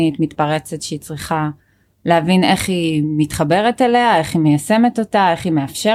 מתפרצת, שהיא צריכה להבין איך היא מתחברת אליה, איך היא מיישמת אותה, איך היא מאפשרת